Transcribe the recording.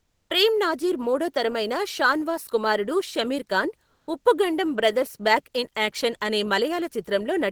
ప్రేమ్ నాజీర్ మూడో తరమైన షానవాస్ కుమారుడు Shameer Khan, Uppukandam brothers back in action అనే మలయాళ చిత్రంలో